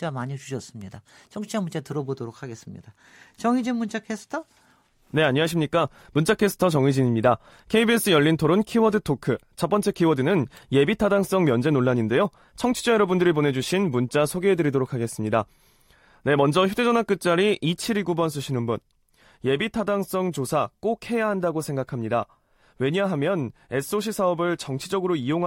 많이 주셨습니다. 청취자 문자 들어보도록 하겠습니다. 정희진 문자 캐스터? 네, 안녕하십니까. 문자캐스터 정희진입니다. KBS 열린 토론 키워드 토크. 첫 번째 키워드는 예비 타당성 면제 논란인데요. 청취자 여러분들이 보내주신 문자 소개해드리도록 하겠습니다. 네, 먼저 휴대전화 끝자리 2729번 쓰시는 분. 예비 타당성 조사 꼭 해야 한다고 생각합니다. 왜냐하면 SOC 사업을 정치적으로 이용하는